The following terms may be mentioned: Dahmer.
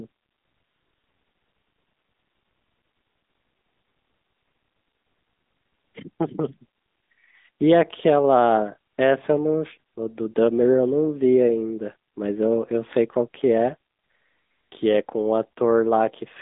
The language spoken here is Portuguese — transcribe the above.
E aquela. Essa eu não. O do Dahmer eu não vi ainda. Mas eu, eu sei qual que é. Que é com o ator lá que